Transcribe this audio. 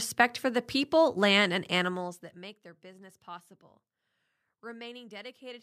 respect for the people, land, and animals that make their business possible. Remaining dedicated